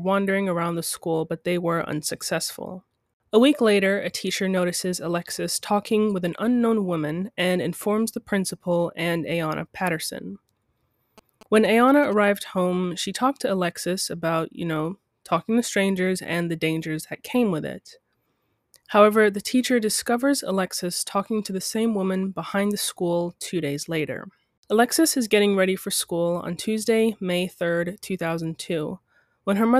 wandering around the school, but they were unsuccessful. A week later, a teacher notices Alexis talking with an unknown woman and informs the principal and Ayana Patterson. When Ayana arrived home, she talked to Alexis about, you know, talking to strangers and the dangers that came with it. However, the teacher discovers Alexis talking to the same woman behind the school two days later. Alexis is getting ready for school on Tuesday, May 3rd, 2002, when her mother